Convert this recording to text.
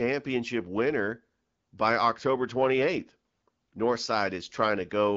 championship winner by October 28th. Northside is trying to go